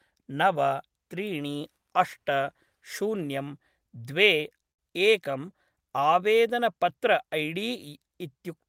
नव त्रीणि अष्ट शून्यं द्वे एकम् आवेदनपत्र ऐडी इत्युक्तस्य